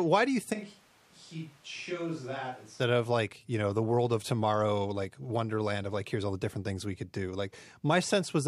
why do you think he chose that instead of like you know the world of tomorrow like wonderland of like here's all the different things we could do like my sense was